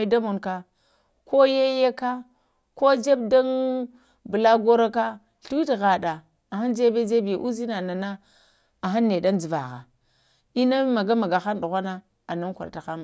də mugukə, ko yəyəkə ko ŋəbuɗən bulə gorukə ghluwitughəɗə əvəŋ də jəbə-jəbə nədənə əvəŋ, nəɗəŋn ɗuvəhə innə məgə həgn ɗughənə,